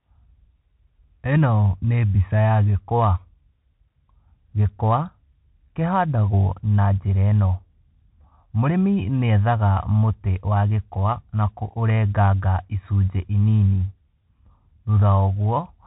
Ĩno nĩ mbica ya gwĩkwa, gĩkwa kĩhandagwo na njĩra ĩno, mũrĩmi nĩ ethaga mũtĩ wa gĩkwa na kũrenganga icunjĩ nini, thutha wa ũguo